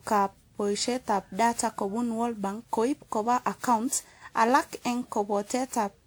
boishetab data kobun Word Bank koib koba account, alak eng kabotetab